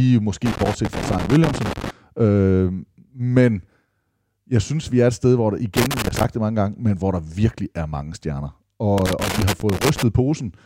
lige måske bortset fra Sian Williamson, øh, men jeg synes, vi er et sted, hvor der igen, vi har sagt det mange gange, men hvor der virkelig er mange stjerner. Og, og vi har fået rystet posen,